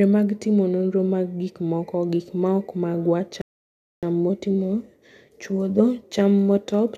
mag timo nonro mag gik moko: gik maok magwa, cham motimo chwodho, cham motop,